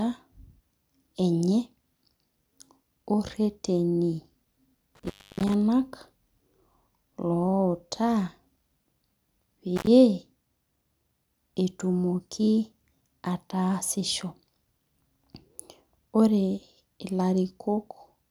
enye, orreteni lenyanak, loutaa pee etumoki ataasisho. Ore ilarikok